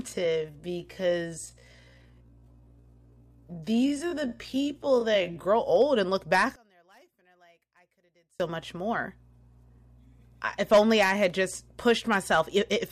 because these are the people that grow old and look back on their life and are like, I could have did so much more. If only I had just pushed myself. If, if